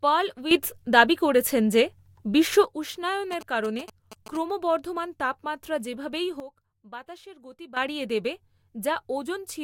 Perlwitz দাবি করেছেন যে, বিশ্ব উষ্ণায়নের কারণে ক্রমবর্ধমান তাপমাত্রা যেভাবেই হোক বাতাসের গতি বাড়িয়ে দেবে, যা ওজোন